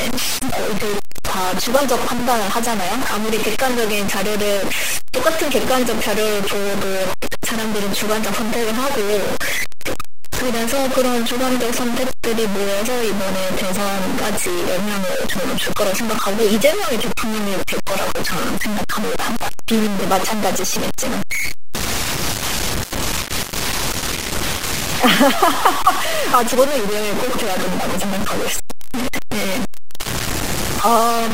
고- 이게 다 주관적 판단을 하잖아요. 아무리 객관적인 자료를, 똑같은 객관적 자료를 보고도 사람들은 주관적 선택을 하고, 그래서 그런 주관적 선택들이 모여서 이번에 대선까지 영향을 저는 줄 거라고 생각하고, 이재명이 대통령이 될 거라고 저는 생각합니다. 비님도 마찬가지시겠지만. 아, 저는 이재명이 꼭 돼야 된다고 생각하고 있습니다. 예, 예. 아,